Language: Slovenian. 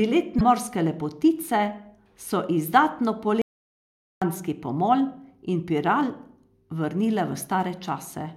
Priletne morske lepotice so izdatno piranski pomol in Piran vrnile v stare čase.